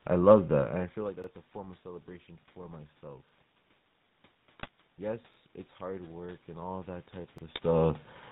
I love that. And I feel like that's a form of celebration for myself. Yes, it's hard work and all that type of stuff.